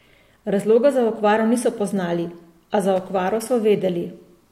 Razloga za okvaro niso poznali, a za okvaro so vedeli.